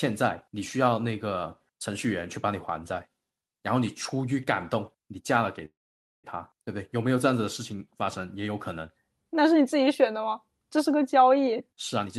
欠债，你需要那个程序员去帮你还债，然后你出于感动，你嫁了给他，对不对？有没有这样子的事情发生？也有可能。那是你自己选的吗？这是个交易。是啊，你自